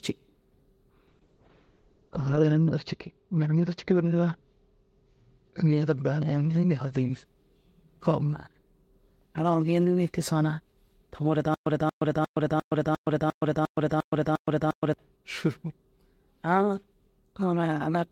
cii. Dazaga duro ina muntu ru ciki. Ina duro muntu ciki nirigaa ini naara au geentii tiisoo na taŋuu raa daa šîfu ãã ka hunaa ama kei